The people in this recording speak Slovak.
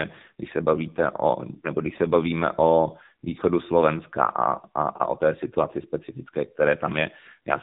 když se bavíte o, nebo když se bavíme o východu Slovenska a, a, a o té situaci specifické, které tam je. Já